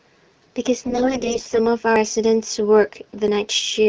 because nowadays some of our residents work the night shift